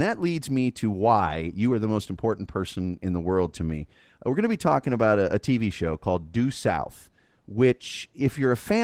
that leads me to why you are the most important person in the world to me. Uh, we're going to be talking about a, a TV show called Due South, which, if you're a fan